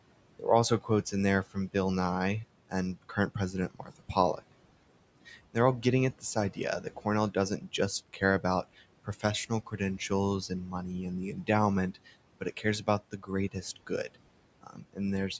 There were also quotes in there from Bill Nye and current President Martha Pollack. They're all getting at this idea that Cornell doesn't just care about professional credentials and money and the endowment, but it cares about the greatest good. Um, and there's